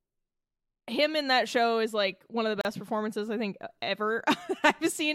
him in that show is like one of the best performances I think ever I've seen,